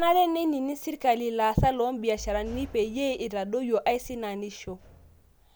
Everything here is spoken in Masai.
Kenare neinining' sirkali ilaasak loombiasharani peyie itadoyuo aisinanisho